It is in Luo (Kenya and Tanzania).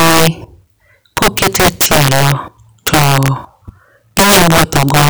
koket e tielo to inyalo wuotho godo